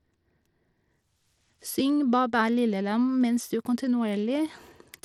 Syng "Bæ bæ lille lam" mens du kontinuerlig